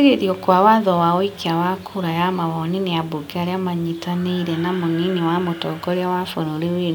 Gwĩtĩkĩrio kwa watho wa ũikia wa kura ya mawoni nĩ ambunge arĩa manyitaniire na mũnini wa mũtongoria wa bũrũri